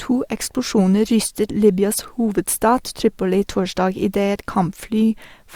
To eksplosjoner rystet Libyas hovedstad Tripoli torsdag idet et kampfly